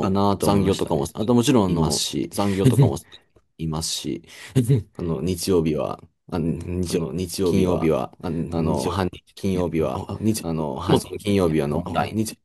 かなと思いましたね。あともちろん、あの、残業とかもいますし、あの、日曜日は、あ、日曜、金曜日は、あの、半日、あ、あ日、